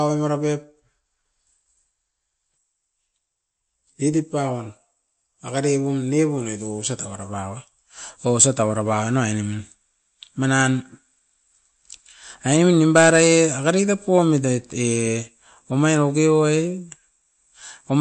u mara pet, edit pan agade ibun nebun etou osa tauara paun. Osau tauara pan a ainemin, manan aine nimpa parait ai retap poimit et e, omai rokiro e,